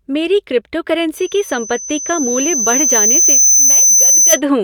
मेरी क्रिप्टोकरेंसी की सम्पत्ति का मूल्य बढ़ जाने से मैं गद्गद हूँ।